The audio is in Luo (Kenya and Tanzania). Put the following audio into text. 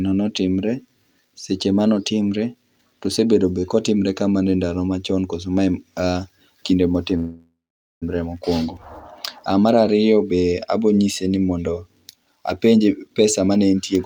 notimre, seche mane otimre to osebedo be kotimre kamano e ndalo machon koso mae ekinde motimre mokuongo. Mar ariyo be abo nyiseni mondo ,apenje pesa mane entie go